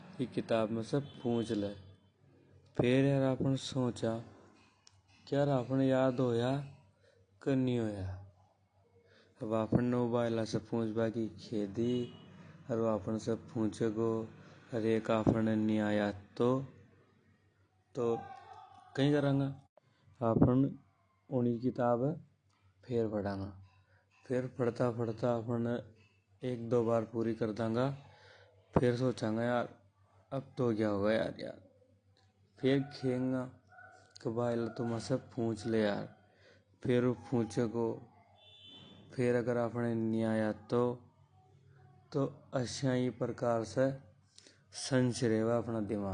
इ किताब से पंच ले। अर ऊ आफ़न से पुछेंगौ अर एक आपहने नि आया तो। तो कई करअंगा। तो आफ़न उन किताब ये फेर पड़ंगा। अब तो हो गया हो गा याद फेर खेंगा के भायला तू मैसे पुंछ ले यार फेर ऊ पूंछ गो। फेर अपहाने नि आया तो। तो असा इ प्रकार से संशय रेवे अपहाने दिमाग